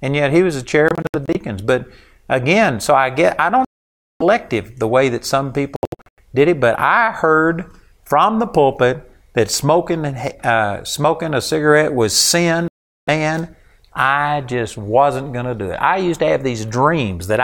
and yet he was the chairman of the deacons. But again, so I get, I don't selective the way that some people did it, but I heard from the pulpit that smoking uh, smoking a cigarette was sin, man, I just wasn't going to do it. I used to have these dreams that